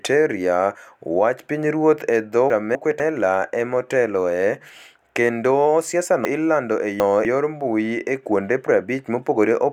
Comunitaria ("Wach Pinyruoth " e dho - Guatemala) ema oteloe, kendo siasano ilando e yor mbuyi e kuonde 50 mopogore